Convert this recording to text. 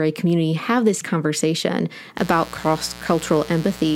community have this conversation about cross cultural empathy?